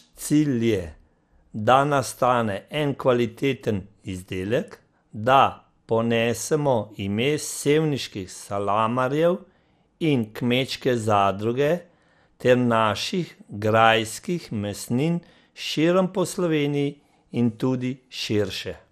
cilj je, da nastane en kvaliteten izdelek, da ponesemo ime sevniških salamarjev in Kmečke zadruge ter naših grajskih mesnin širom po Sloveniji in tudi širše.